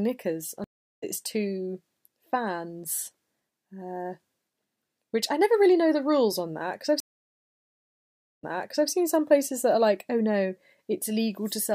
knickers it's to fans, uh, which I never really know the rules on that because I've seen some places that are like, oh no, it's illegal to sell